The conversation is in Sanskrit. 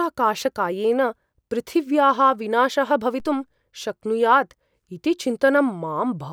क्षुद्राकाशकायेन पृथिव्याः विनाशः भवितुं शक्नुयात् इति चिन्तनं मां